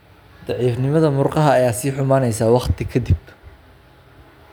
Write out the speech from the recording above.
Daciifnimada murqaha ayaa sii xumaanaysa waqti ka dib.